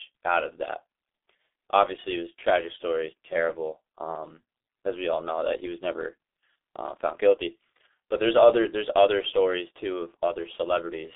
out of that. Obviously, it was a tragic story, terrible. Um, as we all know, that he was never uh, found guilty. But there's other there's other stories too of other celebrities